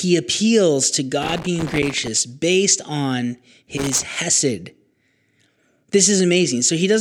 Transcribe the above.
he appeals to God being gracious based on his Hesed, this is amazing. So he doesn't